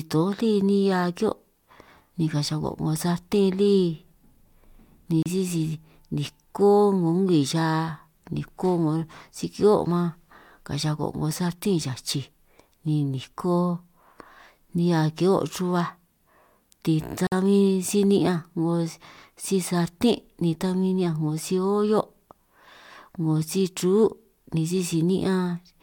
toj lí nihia ki'hio' ni ka'anj xako 'ngo sarten lí, ni sisi niko 'ngo ngwi xa ni niko' si ki'hio man, ka'anj xako' 'ngo sarten xachij ni niko nihia ki'hio' ruhuaj ti ta bin si ni'ñanj 'ngo si sartín, ni ta bin ni'ñanj 'ngo si ollo' ´ngo sichrú', ni sisi ni'ñan